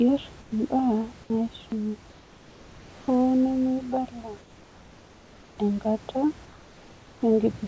mbaa naisumi, hoo nemeibala enkata wenkipirta.